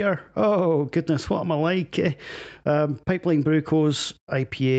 Oh, goodness, what am I like? Eh? Um, Pipeline Brucos IPA